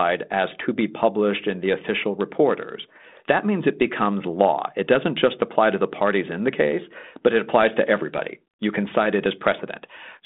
as to be published in the official reporters, that means it becomes law. It doesn't just apply to the parties in the case, but it applies to everybody. You can cite it as precedent.